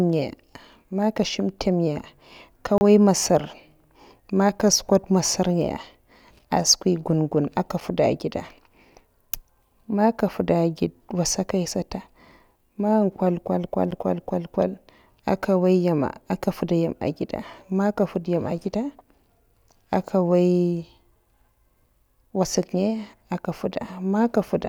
ntem'ngaya man nka nsula ntema ngaya, nka nwoy ka masar man nka chukwo masar'ngaya askwi gun guna aka nfwuda ageda man ka fwuda a'gida watsakaisata man ngau ngwath ngwath ngwath ngwath, aka nwyo nyema'a nfwuda nyem eh gida'a man nka nfwuda nyem agida aka nwoy nwatsak'ngaya aka nfwuda man ka nfwuda,